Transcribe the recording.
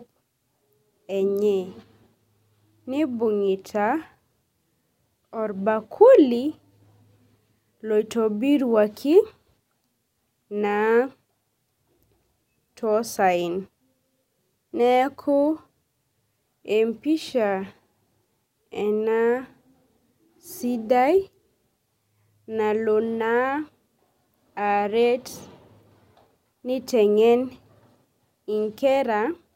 enye nibungita orbakuli loitobiruaki na tosaen neaku empisha ena sidai nalo na aaret nitengen nkera